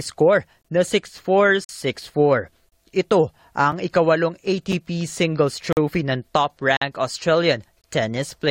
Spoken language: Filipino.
score na 6-4, 6-4. Ito ang ikawalong ATP Singles Trophy ng top-ranked Australian tennis